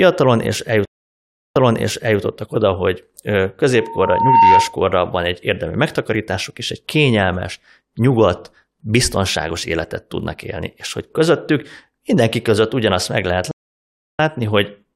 fiatalon, és eljutottak oda, hogy középkorra, nyugdíjas korra van egy érdemi megtakarításuk, és egy kényelmes, nyugodt, biztonságos életet tudnak élni. És hogy közöttük, mindenki között ugyanazt meg lehet látni, hogy,